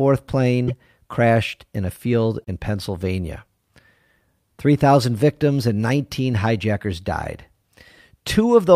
fourth plane crashed in a field in Pennsylvania. 3,000 victims and 19 hijackers died. Two of